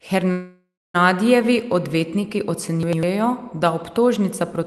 Hernadijevi odvetniki ocenjujejo, da obtožnica